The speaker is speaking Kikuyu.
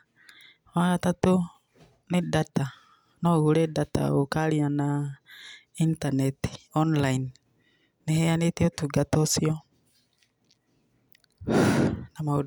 Wa gatatũ nĩ data. No ũgũre data, ũkaaria na internet, online, nĩ ĩheanĩte ũtungata ũcio, na maũndũ